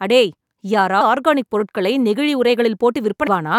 அடேய் யாராவது ஆர்கானிக் பொருட்களை நெகிழி உரைகளில் போட்டு விற்பனை செய்வானா